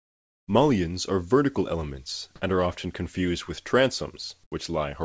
Mullions are vertical elements and are often confused with transoms, which lie